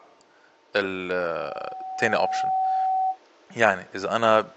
التاني اوبشن يعني اذا انا